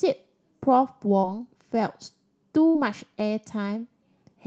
Prof Wong felt too much airtime